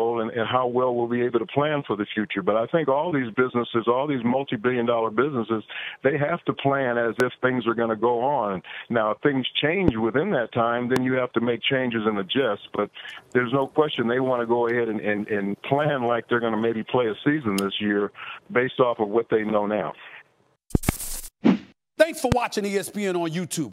and, and how well we'll be able to plan for the future. But I think all these businesses, all these multi-billion-dollar businesses, they have to plan as if things are going to go on. Now, if things change within that time, then you have to make changes and adjust. But there's no question they want to go ahead and, and, and plan like they're going to maybe play a season this year based off of what they know now. Thanks for watching ESPN on YouTube.